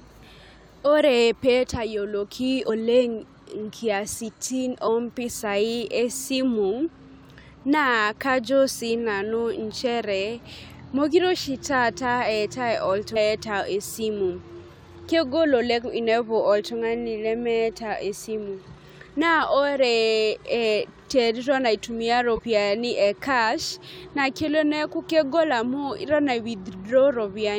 Ore petayioloki oleng' inkiasitin ompisai esimu, naa kajo sinanu inchere mokire oshi taata etae oltung'ani lemeeta esimu kegol oleng' inepu oltung'ani lemeeta esimu, naa ore eh teniton aitumia iropiyiani e cash naa kelo neeku kegol amu ito ae withdraw iropiyiani